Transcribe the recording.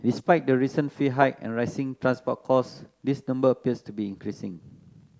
despite the recent fee hike and rising transport costs this number appears to be increasing